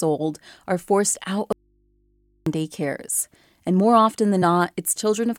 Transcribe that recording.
old, are forced out and daycares. And more often than not, it's children of